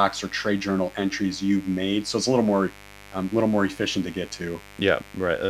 or trade journal entries you've made. So it's a little more a um, little more efficient to get to. Yeah, right. Uh,